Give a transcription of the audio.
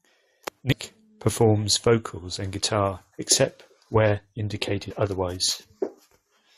Nick Drake performs vocals and guitar, except where indicated otherwise.